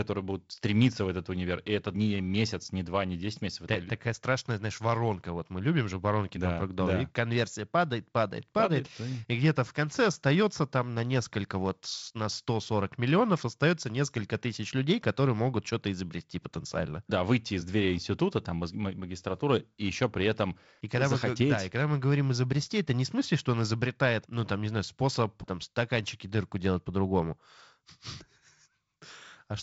которые будут стремиться в этот универ. И это не месяц, не два, не десять месяцев. это... Такая страшная, знаешь, воронка. Вот мы любим же воронки да, там да. И конверсия падает, падает, падает. падает и где-то в конце остается там на несколько, вот на 140 миллионов остается несколько тысяч людей, которые могут что-то изобрести потенциально. Да, выйти из двери института, там магистратуры, и еще при этом и когда захотеть. Мы, да, и когда мы говорим изобрести, это не в смысле, что он изобретает, ну там, не знаю, способ там стаканчики дырку делать по-другому по-другому. А